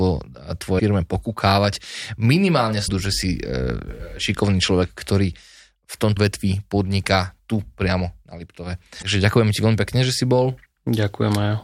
po tvojej firme pokukávať. Minimálne z že si e, šikovný človek, ktorý v tomto odvetví podniká tu priamo na Liptove. Takže ďakujem ti veľmi pekne, že si bol. Ďakujem aj.